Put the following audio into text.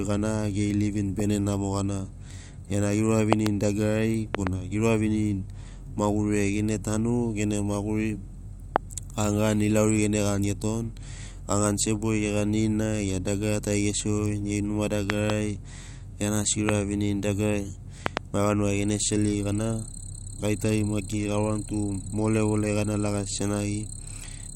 gana geri livin bene namo gana giana ge uravinirini dagarari bona ge uravinirini mauriri ai gene tanu gene maguri ganigani ilauri gene gani getoni ganigani sebori ge ganirini nai gia dagara tari ge serorini geri numa dagarari gia na asi ge uravinirini dagarari mai vanugai gene serori gana gai tari maki ga urani tu mo levol ai gana lagasi senagi